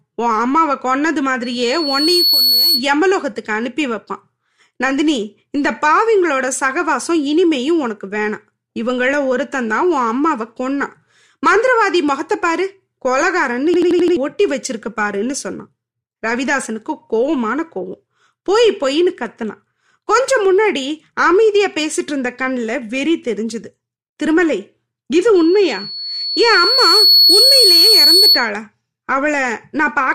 உன் அம்மாவை கொன்னது மாதிரியே உன்னையும் கொன்று யமலோகத்துக்கு அனுப்பி வைப்பான் நந்தினி இந்த பாவிங்களோட சகவாசம் இனிமேயும் உனக்கு வேணாம் இவங்கள ஒருத்தன் தான் உன் அம்மாவை கொன்னான் மந்திரவாதி முகத்தை பாரு கொலகாரன்னு ஒட்டி வச்சிருக்கு பாருன்னு சொன்னான் ரவிதாசனுக்கு கோவமான கோவம் போய் பொய்ன்னு கத்துனான் கொஞ்சம் முன்னாடி அமைதியா பேசிட்டு இருந்த கண்ணில் வெறி தெரிஞ்சுது திருமலை இது உண்மையா என் அம்மா உண்மையிலேயே இறந்துட்டாளா அவளை நான்